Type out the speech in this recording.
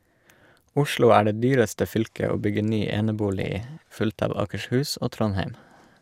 Oslo er det dyreste fylket å bygge ny enebolig i, fulgt av Akershus og Trondheim.